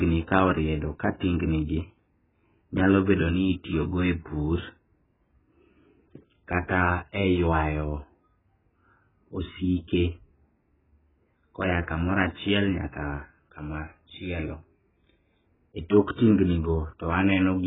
kaoriedo, ka tingni gi nyalo bedoni itiyogo e pur, kata e ywayo osike koya kamora achiel nyaka kama chielo. E tok tingni go toaneno